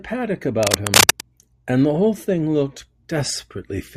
Paddock about him, and the whole thing looked desperately